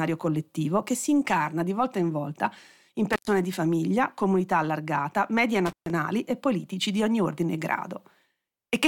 collettivo che si incarna di volta in volta in persone di famiglia, comunità allargata, media nazionali e politici di ogni ordine e grado, e che